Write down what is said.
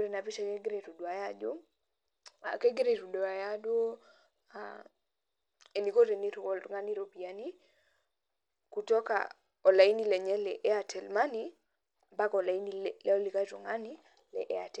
ore enapisha kegira aitoduaya ajo, kegira aitoduaya duo eniko tenirriwaa oltung'ani ropiyiani, kutoka olaini lenye le Airtel money, mpaka olaini lolikae tung'ani, le Airtel